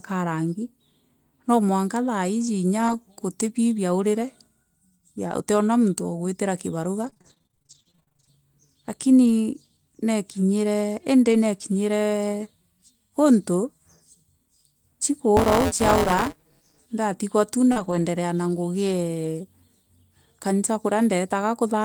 No mwanka thairi inya utibio biaorire utiona muntu ugutira kibaruga lakini neekinyire indi neekinyeri guntu cie kuura uo ciaura ndatigua tu na kuendelea ngugi eee kanisa kuria ndetaga